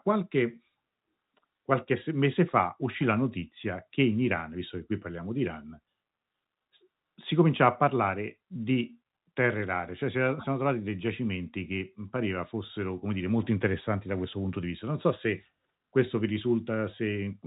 qualche, qualche mese fa uscì la notizia che in Iran, visto che qui parliamo di Iran, si cominciava a parlare di terre rare, cioè si sono trovati dei giacimenti che pareva fossero, come dire, molto interessanti da questo punto di vista. Non so se questo vi risulta, se